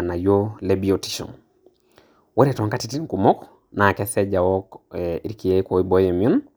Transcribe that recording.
ilnganayio lebiotisho ,ore tonkatitin kumok kesej aok ee ilkek oiboyo emion